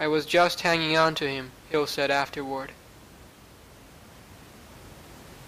"I was just hanging on to him," Hill said afterward.